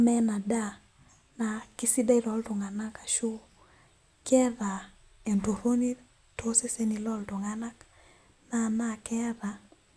kamaa ena daa. naa kisidai tooltunganak ashu, keeta entoroni toosesenei loltunganak. naa enaa keeta,